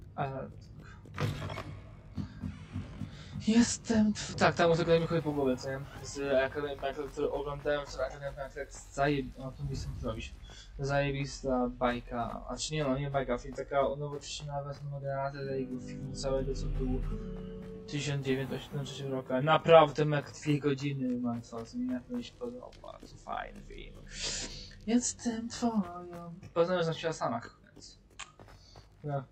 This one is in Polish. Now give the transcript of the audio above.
Ale... Jestem... Tak, tam muzyka mi chodzi po głowie, co nie? Z Akademii Minecraft, który oglądałem wczoraj, Akademia Minecraft, zajeb... No, to mi chcę zrobić. Zajebista bajka, a czy nie no, nie bajka, film taka nowoczesna, wersja nowa generacja jego filmu całego, co był 1983 roku, naprawdę jak 2 godziny mam Minecraft, co mi naprawdę się podoba. bardzo fajny film. Jestem twoją. Poznałem znam się o samach, więc... Ja,